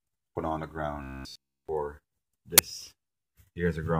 put on the grounds for this. Here's a bronze